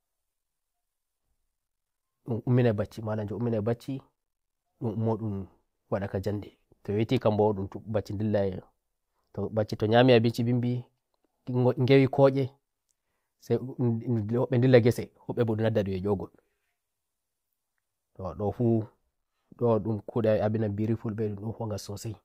ummi nai bacci malamjo ummi nai bacci mo ndun wada ga njandeto weti kam bho bacci ndillaito bacci to nyami abinci mbimbindi njahi koshisai wobbe ndillai ngese wobbe bho ndun ndal dai ndun a yogolto ndo fundon ndun kude abinan biri fulbe ndun ndon huwa ngal sosai